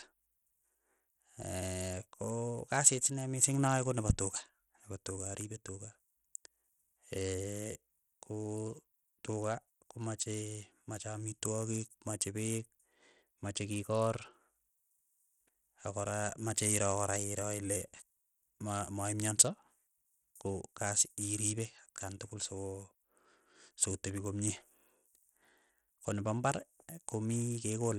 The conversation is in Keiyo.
ko kasit sine mising naae konepo tuka, pa tuka aripe tuka, ko tuka komache mache amitwogik mache peek mache kikoor, akora mache iroo kora iro ile ma maimyanso ko kas iripe atkan tukul soko sokotepi komie, konepo imbar komii kekole